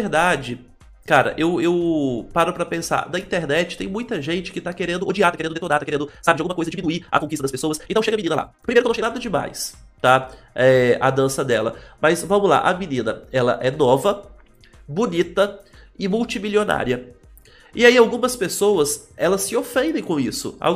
verdade, Cara, eu, eu paro para pensar, na internet tem muita gente que tá querendo odiar, tá querendo detonar, tá querendo, sabe, de alguma coisa diminuir a conquista das pessoas. Então chega a menina lá. Primeiro que eu não achei nada demais, tá? É, a dança dela. Mas vamos lá, a menina, ela é nova, bonita e multimilionária. E aí algumas pessoas, elas se ofendem com isso.